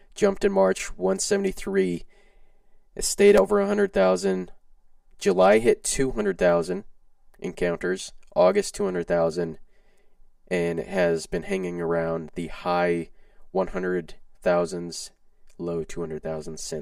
jumped in March 173, it stayed over 100,000. July hit 200,000 encounters, August 200,000, and it has been hanging around the high 100,000s, low 200,000 since.